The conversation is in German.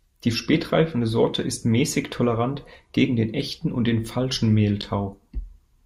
Die spätreifende Sorte ist mäßig tolerant gegen den Echten und den Falschen Mehltau.